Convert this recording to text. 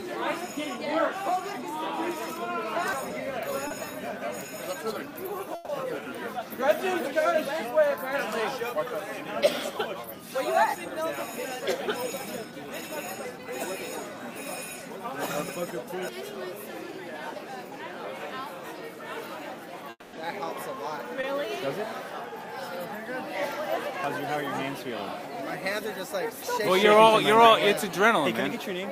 Gretchen's going this way, apparently. Where you at? That helps a lot. Really? Does it? How's your, how are your hands feeling? My hands are just like shaking. Well, you're all, you're all, it's adrenaline, hey, can man. can I get your name?